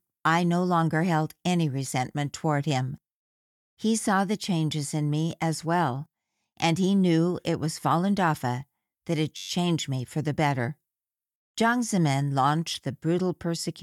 I no longer held any resentment toward him. He saw the changes in me as well, and he knew it was Falun Dafa that had changed me for the better. Jiang Zemin launched the brutal persecution